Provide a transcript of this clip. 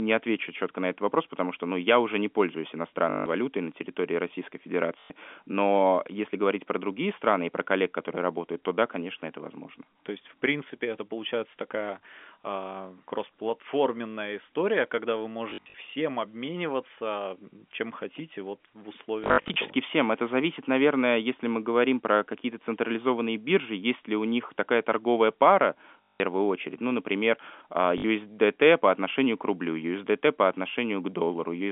не отвечу четко на этот вопрос, потому что ну, я уже не пользуюсь иностранной валютой на территории Российской Федерации. Но если говорить про другие страны и про коллег, которые работают, то да, конечно, это возможно. То есть, в принципе, это получается такая э, кроссплатформенная история, когда вы можете всем обмениваться, чем хотите, вот в условиях... Практически этого. всем. Это зависит, наверное, если мы говорим про какие-то централизованные биржи, есть ли у них такая торговая пара, первую первую очередь. Ну, например, USDT а, по отношению к рублю, USDT по отношению к доллару,